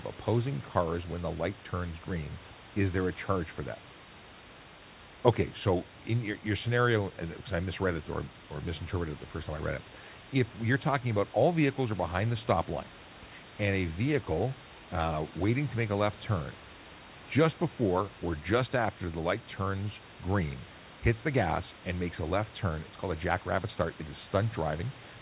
opposing cars when the light turns green, is there a charge for that? Okay, so in your, your scenario, because uh, I misread it or, or misinterpreted it the first time I read it, if you're talking about all vehicles are behind the stop line and a vehicle uh, waiting to make a left turn just before or just after the light turns green hits the gas and makes a left turn. It's called a jackrabbit start. It is stunt driving.